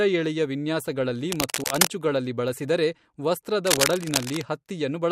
ಅಡ್ಡಎಳೆಯ ವಿನ್ಯಾಸಗಳಲ್ಲಿ ಮತ್ತು ಅಂಚುಗಳಲ್ಲಿ ಬಳಸಿದರೆ, ವಸ್ತ್ರದ ಒಡಲಿನಲ್ಲಿ ಹತ್ತಿಯನ್ನು